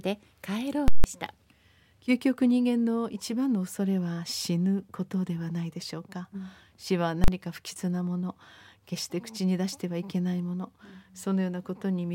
で帰ろした究極人間の一番の恐れは死ぬことではないでしょうか、死は何か不吉なもの決して口に出してはいけないものそのようなことに身